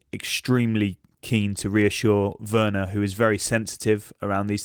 extremely keen to reassure Werner, who is very sensitive around these